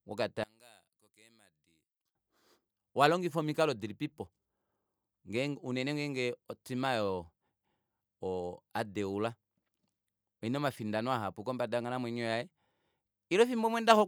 wokatanga kokeemadi owalongifa omikalo dilipipo unene ngeenge o team aayo adeula oina omafindano ahapu kombada yonghalamwenyo yaye ile efimbo limwe ndahokwa